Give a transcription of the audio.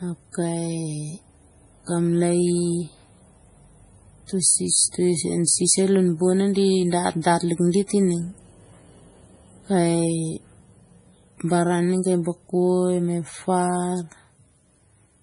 ap kai kamlaie. toh risen sis sai lon bon na di datdat lik dit ining. kai bakoi. ep far ap